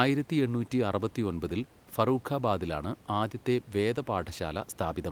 ആയിരത്തി എണ്ണൂറ്റി അറുപത്തിയൊമ്പതിൽ ഫറൂഖാബാദിലാണ് ആദ്യത്തെ വേദപാഠശാല സ്ഥാപിതമായത്.